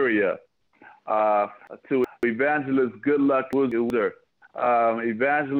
Uh, to Evangelist Good Luck Iwuzer. Um, Evangelist